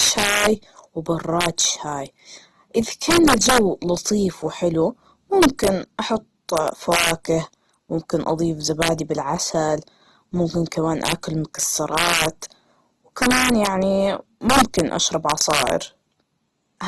شاي, وبراد شاي, إذ كان الجو لطيف وحلو ممكن أحط فواكه, ممكن أضيف ذبادي بالعسل, ممكن كمان آكل مكسرات, وكمان يعني ممكن أشرب عصائر,